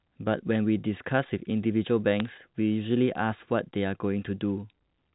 but when we discuss with individual banks we usually ask what they are going to do